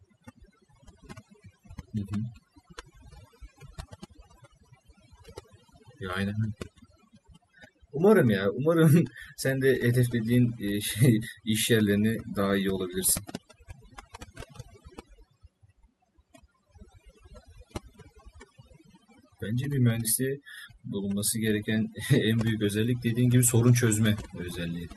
Hı hı. Ya aynen. öyle. Umarım ya. Umarım sen de hedeflediğin e, şey iş yerlerini daha iyi olabilirsin. Bence bir mühendisi bulunması gereken en büyük özellik dediğin gibi sorun çözme özelliği.